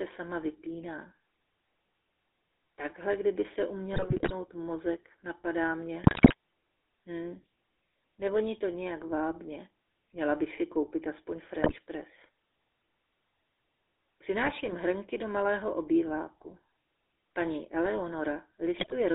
sama vypíná. Takhle, kdyby se uměl vypnout mozek, napadá mě. Hm, nevoní to nějak vábně. Měla bych si koupit aspoň French press. Přináším hrnky do malého obýváku. Paní Eleonora listuje